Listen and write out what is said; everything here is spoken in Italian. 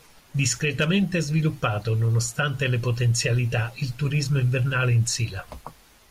Discretamente sviluppato, nonostante le potenzialità, il turismo invernale in Sila.